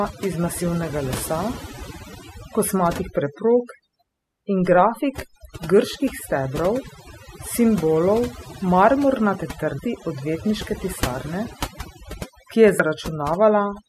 iz masivnega lesa, kosmatih preprog in grafik grških stebrov, simbolov marmornate trdnosti odvetniške pisarne, ki je zaračunavala